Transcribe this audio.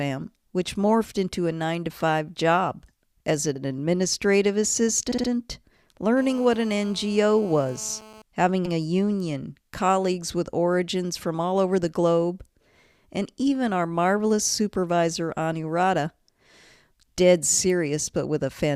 which morphed into a 9 to 5 job as an administrative assistant, learning what an NGO was, having a union, colleagues with origins from all over the globe, and even our marvelous supervisor Anurata dead serious but with a